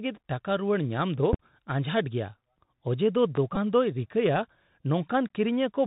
ᱞᱟᱹᱜᱤᱫ ᱴᱟᱠᱟ ᱨᱩᱣᱟᱹᱲ ᱧᱟᱢ ᱫᱚ ᱟᱡᱷᱟᱴ ᱜᱮᱭᱟ ᱚᱡᱮᱫᱚ ᱫᱳᱠᱟᱱ ᱫᱚᱭ ᱨᱤᱠᱟᱹᱭᱟ ᱱᱚᱝᱠᱟᱱ ᱠᱤᱨᱤᱧᱤᱭᱟᱹ ᱠᱚ